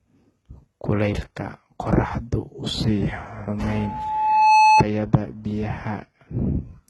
kuleylka qoraxdu u sii xumeyn tayada biyaha.